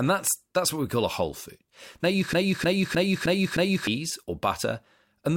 And that's, that's what we call a whole food. Now, you can cheese or butter, and